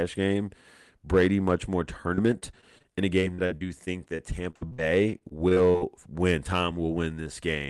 game. Brady, much more tournament in a game that I do think that Tampa Bay will win. Tom will win this game.